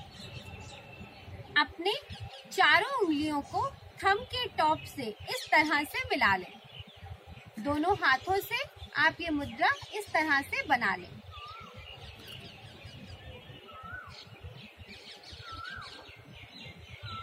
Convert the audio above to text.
अपने चारों उंगलियों को थम के टॉप से इस तरह से मिला लें दोनों हाथों से आप ये मुद्रा इस तरह से बना लें